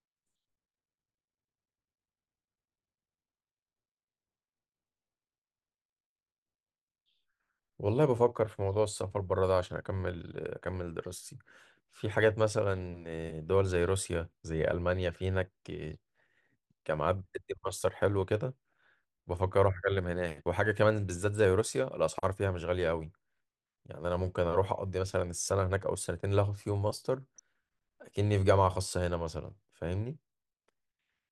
والله بفكر في موضوع السفر بره ده عشان أكمل أكمل دراستي في حاجات مثلا آه، دول زي روسيا زي ألمانيا في هناك جامعات بتدي ماستر حلو كده بفكر أروح أتكلم هناك وحاجة كمان بالذات زي روسيا الأسعار فيها مش غالية أوي يعني أنا ممكن أروح أقضي مثلا السنة هناك أو السنتين اللي آخد فيهم ماستر أكني في جامعة خاصة هنا مثلا فاهمني